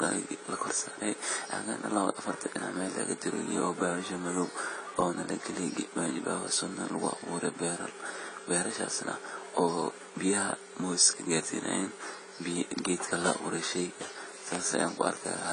waa in laga qaybgeliyo diyaarinta beerta, iyagoo loo qaybiyo shaqooyinka sida nadiifinta dhulka, qodista godadka lagu beerayo, iyo diyaarinta abuurka la rabo in la beero. Intaa kadib, waa in la helo tababarro lagu baranayo sida ugu fiican ee loo beero geedaha ama dalagyada la doonayo. Tababarradan waxaa laga heli karaa khubaro deegaanka ah ama hay’adaha